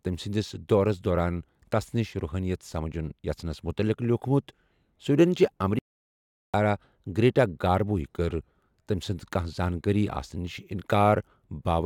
تمِسٕندِس دورس دوران ،تس نِش رُحٲنِیت سمجھُن یژھنس مُتعلق لِیوُکھمُت ،سویڈنٕچہِ امریکی اداکارہ گریٹا گاربو یہِ کٕر ، تمہِ سٕندِ کانہہ زانکٲری آسنہٕ نِشہِ اِنکار